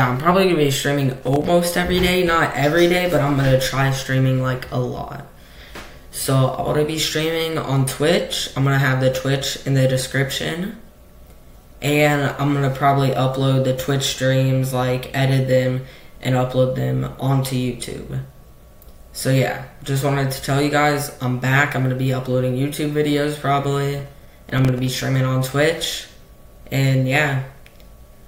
I'm probably gonna be streaming almost every day, not every day, but I'm gonna try streaming like a lot. So I wanna be streaming on Twitch, I'm gonna have the Twitch in the description and I'm gonna probably upload the Twitch streams, like edit them and upload them onto YouTube. So yeah, just wanted to tell you guys I'm back. I'm gonna be uploading YouTube videos probably, and I'm gonna be streaming on Twitch. And yeah,